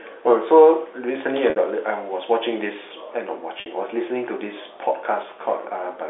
okay so recently I got I was watching this eh not watching I was listening to this podcast called Lullaby